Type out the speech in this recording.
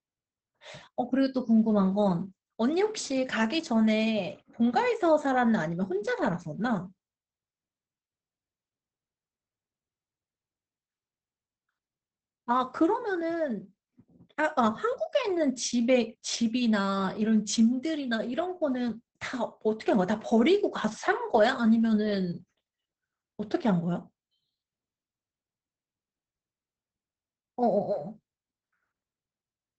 어, 그리고 또 궁금한 건, 언니 혹시 가기 전에 본가에서 살았나 아니면 혼자 살았었나? 아, 그러면은, 아, 아, 한국에 있는 집에, 집이나 이런 짐들이나 이런 거는 다 어떻게 한 거야? 다 버리고 가서 산 거야? 아니면은 어떻게 한 거야? 어어어.